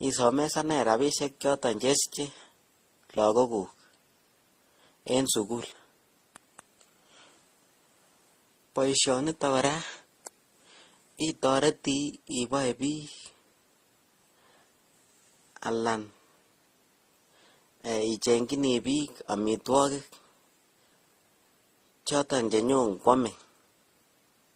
isomesanen rabishek choton chesiche lokokuk en sukul, boishoniton kora kotoreti iboe biik alaan ichengyini biik amitwokik choton chenyon kwomee